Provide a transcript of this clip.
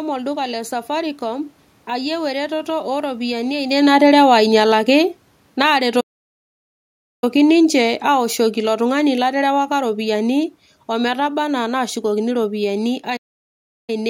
olduka le safaricom ayieu eretoto oo ropiyiani ainei naterewa ainyialaki, naaretoki ninche awoshoki ilo tung'ani laterewaka iropiyiani ometaba anaa naashukokini iropiyiani ainei